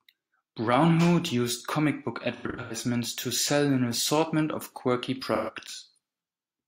Braunhut used comic book advertisements to sell an assortment of quirky products.